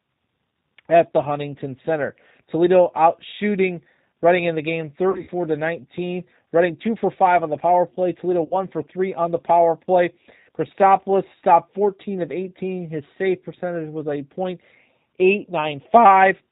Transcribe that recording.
at the Huntington Center. Toledo out shooting Reading in the game 34 to 19. Reading 2 for 5 on the power play. Toledo 1 for 3 on the power play. Christopoulos stopped 14 of 18. His save percentage was a point eight nine five.